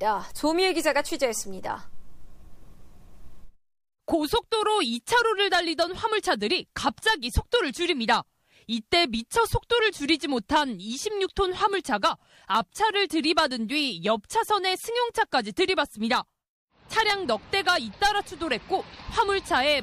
조미애 기자가 취재했습니다. 고속도로 2차로를 달리던 화물차들이 갑자기 속도를 줄입니다. 이때 미처 속도를 줄이지 못한 26톤 화물차가 앞차를 들이받은 뒤 옆 차선의 승용차까지 들이받습니다. 차량 넉 대가 잇따라 추돌했고 화물차에